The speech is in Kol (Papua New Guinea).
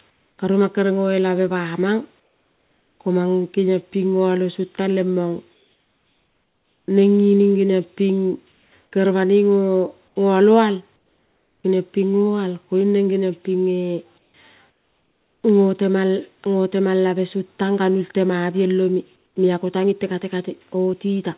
karu man kere no elabe ba man ko man kenion pin noalo don tan lenon nen nining genion pin kere banoi noala, al genion pe noal genion pin no temalabe son tan ganuol tema ta bielome tan intekate intekate, oti tan